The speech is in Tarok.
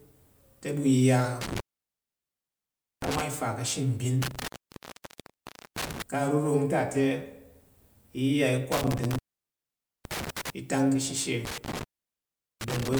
te ɓu yiya ka̱ ifa ka̱she mbin. Ka̱ aruuwang ta te t iya i kwak t ta’n ka̱shishe. i